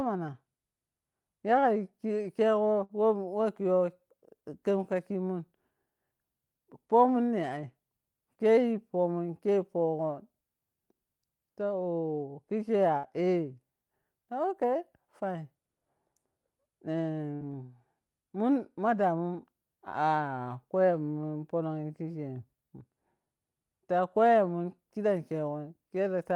mana? Yaggai ki khego wo ka you kom ka kimun, pomun ne gi keyi kemun kei pogon, ta oh khike ya ei ok fine ma domyk koyimun ponong kenaru khego khere